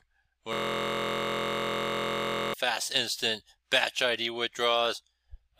When fast instant batch ID withdrawals.